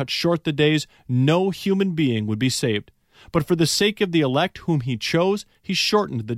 cut short the days, no human being would be saved. But for the sake of the elect whom he chose, he shortened the